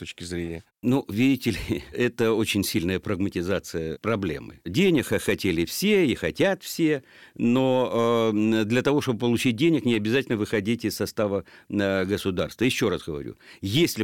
точки зрения? Ну, видите ли, это очень сильная прагматизация проблемы. Денег хотели все и хотят все, но э, для того, чтобы получить денег, не обязательно выходить из состава э, государства. Еще раз говорю, если